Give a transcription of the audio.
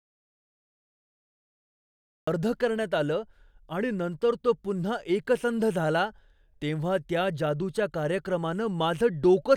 अर्ध करण्यात आलं आणि नंतर तो पुन्हा एकसंध झाला तेव्हा त्या जादूच्या कार्यक्रमानं माझं डोकंच